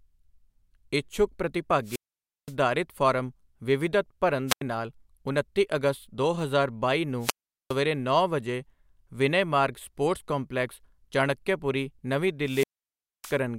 ਇਛੁੱਕ ਪ੍ਰਤੀਭਾਗੀ ਨਿਰਧਾਰਿਤ ਫਾਰਮ ਵਿਵਿਧਤ ਭਰਨ ਨਾਲ ਉਨੱਤੀ ਅਗਸਤ ਦੋ ਹਜ਼ਾਰ ਬਾਈ ਨੂੰ ਸਵੇਰੇ ਨੌਂ ਵਜੇ ਵਿਨਯ ਮਾਰਗ ਸਪੋਰਟਸ ਕੰਪਲੈਕਸ, ਚਾਣਕਯਪੁਰੀ, ਨਵੀਂ ਦਿੱਲੀ ਕਰਨਗੇ।